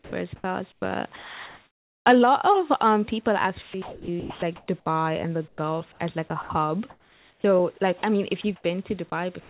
first class, but. A lot of um people actually use like Dubai and the Gulf as like a hub. So like I mean if you've been to Dubai